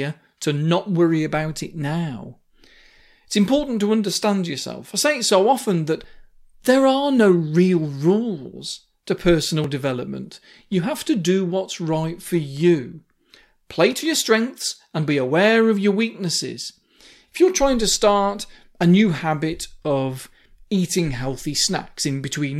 to not worry about it now. It's important to understand yourself. I say it so often that there are no real rules to personal development. You have to do what's right for you. Play to your strengths and be aware of your weaknesses. If you're trying to start a new habit of eating healthy snacks in between